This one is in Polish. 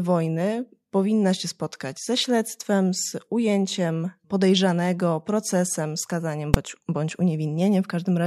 niewojny powinna się spotkać ze śledztwem, z ujęciem podejrzanego, procesem, skazaniem bądź, bądź uniewinnieniem. W każdym